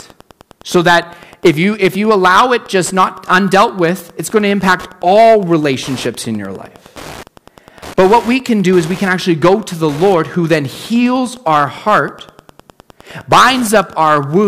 So that if you, if you allow it just not undealt with, it's going to impact all relationships in your life. But what we can do is we can actually go to the Lord who then heals our heart, binds up our